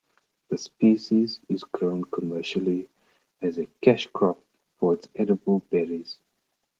The species is grown commercially as a cash crop for its edible berries.